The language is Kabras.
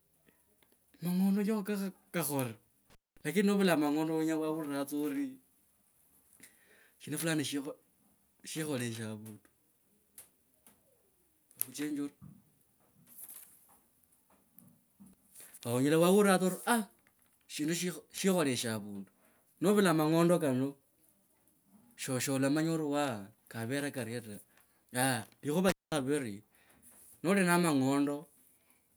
Mangendo niokho, ka, kakhore, lakini novula amangonde anyela waura tsa orii, shindu fulani shikho, shikholesha avundu. Navula mangondo kano sholamanya ori wah kavere karye ta haya, likhuva khaviri nali na mangonda